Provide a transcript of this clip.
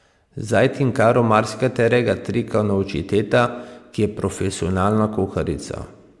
Zdaj Tinkaro marsikaterega trika nauči teta, ki je profesionalna kuharica.